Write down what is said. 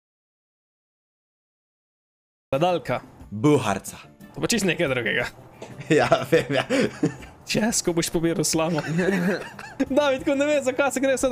kladalka. Buharca. To pa čist nekaj drugega. Ja, vem, ja. Čez, ko boš pobiral slamo. Ja, ja. Da, vidiš, ne veš, zakaj se gre vse